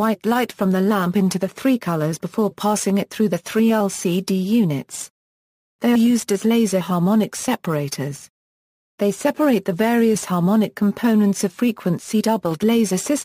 white light from the lamp into the three colors before passing it through the three LCD units. They are used as laser harmonic separators. They separate the various harmonic components of frequency-doubled laser systems